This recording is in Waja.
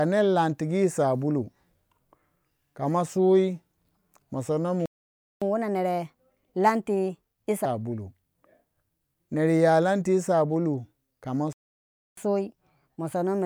kaner lantigi yi sabulu kama suyi ma sono mun wuna nere lanti yi sabulu neru wu ya lanti yi sabulu kama sui ma sonoh mun